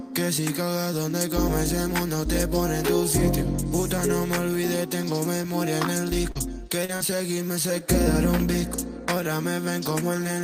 Que si cagas donde comes el mundo te pone en tu sitio Puta no me olvides, tengo memoria en el disco Querían seguirme, se quedaron viscos Ahora me ven como el nene